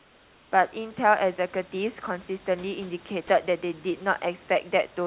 but Intel executives consistently indicated that they did not expect that to